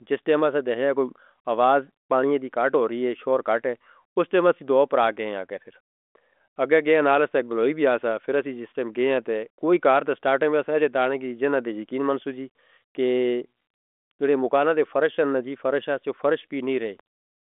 جس ٹیم ہم نے دیکھا ہے، کوئی آواز پانی دی کارٹ ہو رہی ہے، شور کارٹ ہے۔ اُس ٹیم ہم دوپراہ گئے ہیں، آگئے پھر۔ آگئے گئے ہیں نال اُس ایک بلوئی بھی آسا۔ پھر اُس وقت گئے ہیں تھے کوئی کار تو سٹارٹ ایمیا سے ہیں، جی دڑا نے کی جینا تے یقین مانسو جی کہ مکانا دے فرش ہیں نا جی، فرش آسو، فرش پی نہیں رہے۔